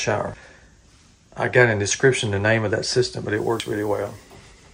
shower. I got in description the name of that system, but it works really well.